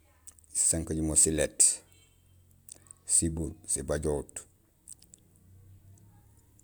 sisankajumo siléét, sibuur sibajohut,